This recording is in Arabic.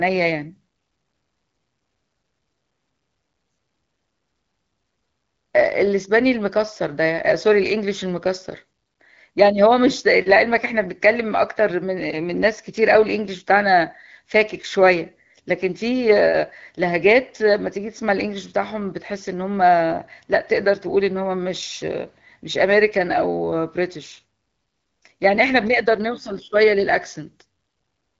عينيا يعني آه الإسباني المكسر ده آه سوري الإنجليش المكسر يعني هو مش لعلمك احنا بنتكلم اكتر من من ناس كتير قوي الانجليش بتاعنا فاكك شويه لكن في آه، لهجات آه، لما تيجي تسمع الانجليش بتاعهم بتحس ان هم آه، لا تقدر تقول ان هم مش آه، مش امريكان او بريتش يعني احنا بنقدر نوصل شويه للاكسنت